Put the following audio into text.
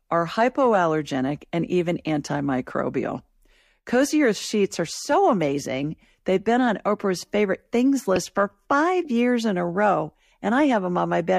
are hypoallergenic, and even antimicrobial. Cozy Earth sheets are so amazing. They've been on Oprah's favorite things list for five years in a row, and I have them on my bed